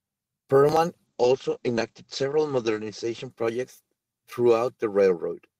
Perlman also enacted several modernization projects throughout the railroad.